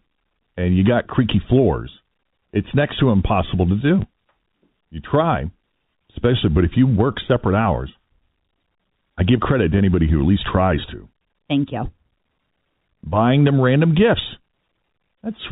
and you got creaky floors, it's next to impossible to do. You try, especially, but if you work separate hours, I give credit to anybody who at least tries to. Thank you. Buying them random gifts. That's